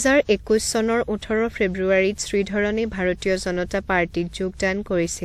একৈছ চনৰ ওঠৰ ফেব্ৰুৱাৰীত শ্ৰীধৰণে ভাৰতীয় জনতা পাৰ্টিত যোগদান কৰিছিল।